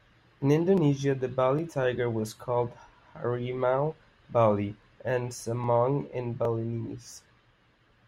In Indonesia, the Bali tiger was called harimau bali, and samong in Balinese.